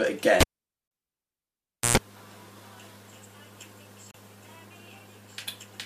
it again